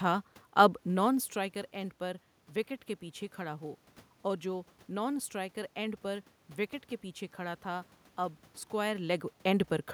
تھا اب non striker end پر وکٹ کے پیچھے کھڑا ہو اور جو نان اسٹرائیکر اینڈ پر وکٹ کے پیچھے کھڑا تھا، اب 'اسکوائر لیگ' اینڈ پر